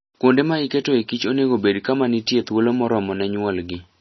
Kuonde ma iketoe kich onego obed kama nitie thuolo moromo ne nyuogi.